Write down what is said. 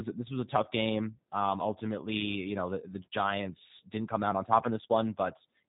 this was a tough game. Um, ultimately, you know, the, the, Giants didn't come out on top in this one, but